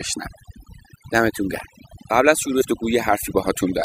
بشنوند دمتون گرم قبل از شروع گفتگوی حرفی باهاتون